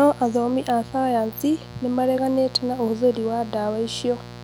no athomi a sayansi nĩ mareganĩte na ũhũthĩri wa ndawa icio